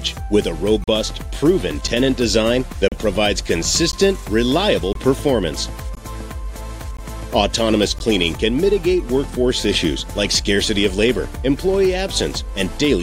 with a robust, proven Tennant design that provides consistent, reliable performance. Autonomous cleaning can mitigate workforce issues like scarcity of labor, employee absence, and daily